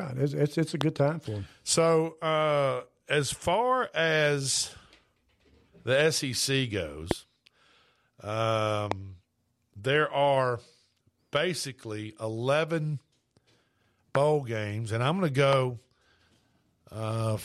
Right. It's it's, it's a good time for them. So uh, as far as the SEC goes, um, there are basically eleven bowl games, and I'm going to go uh,